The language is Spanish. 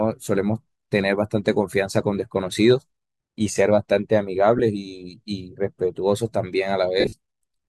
solemos tener bastante confianza con desconocidos y ser bastante amigables y, y respetuosos también a la vez.